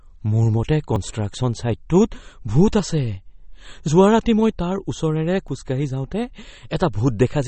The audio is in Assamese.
মোৰ মতে কনষ্ট্ৰাকশ্যন ছাইটটোত ভূত আছে। যোৱা ৰাতি মই তাৰ ওচৰেৰে খোজকাঢ়ি যাওঁতে এটা ভূত দেখা